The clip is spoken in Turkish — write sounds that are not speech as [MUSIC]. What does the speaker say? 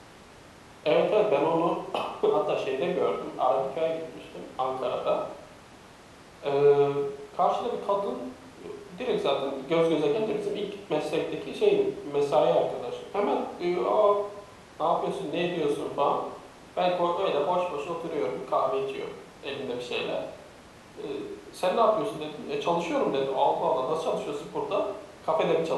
Evet, evet. Ben onu [CLEARS THROAT] hatta şeyde gördüm. Arabika'ya gitmiştim Ankara'da. Ee, karşıda bir kadın e, direkt zaten göz göze gelince bizim ilk meslekteki şeyim mesai arkadaşım. Hemen e, "Aa, ne yapıyorsun ne ediyorsun falan. Ben go- öyle boş boş oturuyorum kahve içiyorum elimde bir şeyler. Ee, sen ne yapıyorsun dedim. E, çalışıyorum dedi. Allah Allah nasıl çalışıyorsun burada? Kafede mi